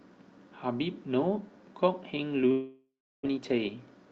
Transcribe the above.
Habib Noh Kok Heng Leun Jannie Tay